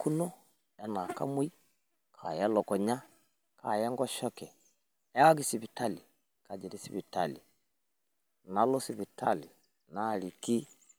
enaa kamuoi kaaya elukunya naaya enkoshoke ewaki sipitali kaji etii sipitali. Nalo sipitali naariki